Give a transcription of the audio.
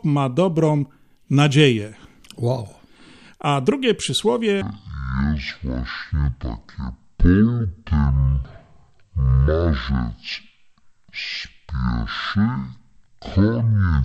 ma dobrą nadzieję. Wow. A drugie przysłowie jest właśnie takie: lutym marzec spieszy, koniec